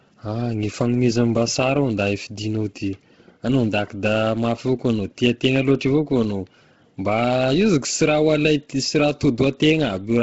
Ah ny fanomeza mba sara ao ndahy e fidignao ty, agnao ndahy ky da mafy fo koa agnao, tia tegna loatra avao ko agnao, mba io za ky sy raha ho alay sy raha tody hoa tegna aby io